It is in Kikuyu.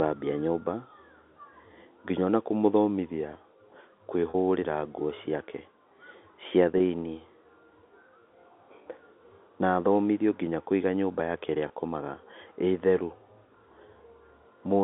gũthambia nyũmba nginya kũmũthomithia kwĩhũrĩra nguo ciake cia thĩinĩ, na athomithio nginya kũiga nyũmba yake ĩrĩa akomaga ĩtheru, muonie